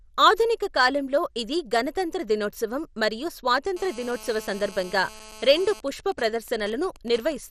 ఆధునిక కాలంలో ఇది గణతంత్ర దినోత్సవం మరియు స్వాతంత్య్ర దినోత్సవ సందర్భంగా రెండు పుష్ప ప్రదర్శనలను నిర్వహిస్తుంది.